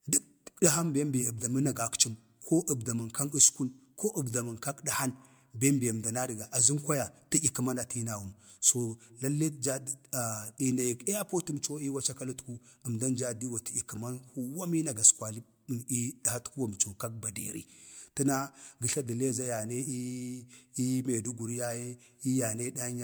dək dəhan ben bee əbdamən agakcəm, əbda mən kan əskun, ko əbdamən kak dəhan ben bee əmdan adga azəm kwaya, tədyək kəman atiinawum, to lalle jaa dək iinayiik ya potəmco ii wacakal ətku, əmdan ja diwa tədyəkəman huuwa bena gaskwaləm, ii dəhatkuwam co kag baderi, tna gə tla dəlee za yanee ii maiduguri ya ye ya nee dan